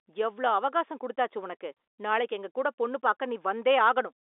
எவ்ளோ அவகாசம் கொடுத்தாச்சு உனக்கு, நாளைக்கு எங்க கூட பொண்ணு பாக்க நீ வந்தே ஆகணும்.